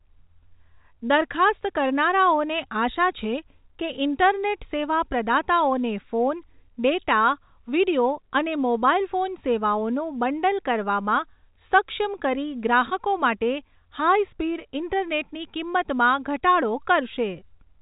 દરખાસ્ત કરનારાઓને આશા છે કે તે ઈન્ટરનેટ સેવા પ્રદાતાઓને ફોન, ડેટા, વિડિયો અને મોબાઈલ ફોન સેવાઓનું બંડલ કરવામાં સક્ષમ કરી ગ્રાહકો માટે હાઈ સ્પીડ ઈન્ટરનેટની કિંમતમાં ઘટાડો કરશે.